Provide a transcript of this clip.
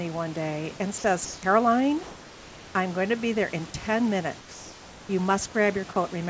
me one day and says caroline i'm going to be there in 10 minutes you must grab your coat remember